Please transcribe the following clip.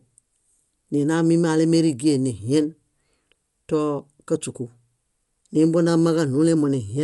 Nina mími álemerigien nihien too káśuku, nimbuna ma ġáɭulemo nihierã